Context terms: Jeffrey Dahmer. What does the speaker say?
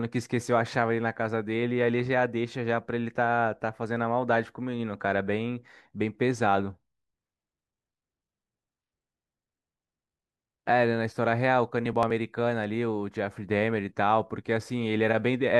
que esqueceu a chave ali na casa dele. E ali já deixa já pra ele tá, tá fazendo a maldade com o menino, cara. Bem, bem pesado. É, né, na história real, o canibal americano ali, o Jeffrey Dahmer e tal, porque assim, ele era bem, de- era